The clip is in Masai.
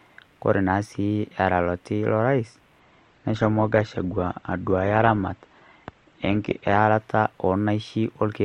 kore naa sii era loti le rais neshomo naa Gachagua aduaya ramat e arata oo naishi o lkeek